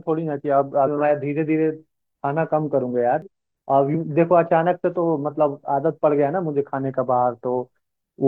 थोड़ी ना कि अब मैं धीरे धीरे खाना कम करूंगा यार अब यू- देखो अचानक से तो मतलब आदत पड़ गया ना मुझे खाने का बाहर तो वो